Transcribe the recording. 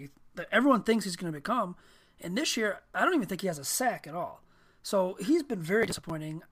you that everyone thinks he's going to become, and this year I don't even think he has a sack at all. So he's been very disappointing,